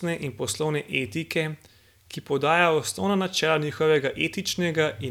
in poslovne etike, ki podaja osnovna načela njihovega etičnega